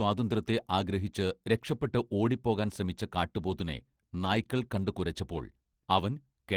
സ്വാതന്ത്ര്യത്തെ ആഗ്രഹിച്ച് രക്ഷപ്പെട്ട് ഓടി പോകാൻ ശ്രമിച്ച കാട്ട്പോത്തിനെ നായ്ക്കൾ കണ്ടു കുരച്ചപ്പോൾ അവൻ